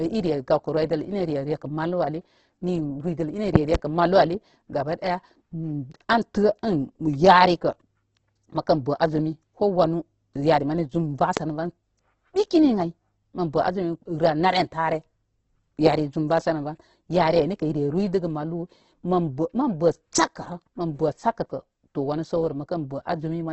ire gawkə roydəl ini re rekə malu ali ni ruydəl ini re rekə malu ali gaba daya hm antə ən yarikə məkən bə azumi ko wanu yarimani zum vasərəm van ɓikinin ən ay mən bə azumi rən nare tare yari zum vasərəm van yari ay nəkə ire ruydəgə malu mənvə mə́nbə́ shakkarə mən bə shakka kə to wanə səwrə mə kən bə azumi mani